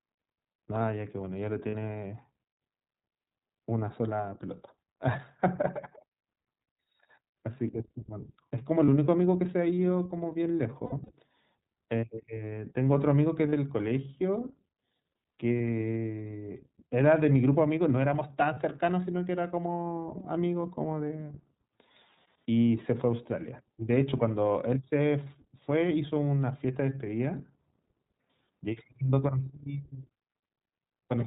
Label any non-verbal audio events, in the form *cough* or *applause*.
Nada, ya que bueno, ya le tiene una sola pelota. *laughs* Así que bueno, es como el único amigo que se ha ido como bien lejos. Eh, eh, tengo otro amigo que es del colegio, que era de mi grupo de amigos, no éramos tan cercanos, sino que era como amigos, como de... Y se fue a Australia. De hecho, cuando él se f- fue, hizo una fiesta de despedida. Y ahí fue cuando conocí, conocí